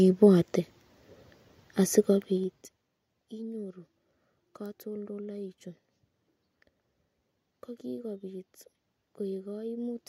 iibote asikobit inyoru katoltoloichu kokikobit koik kaimutik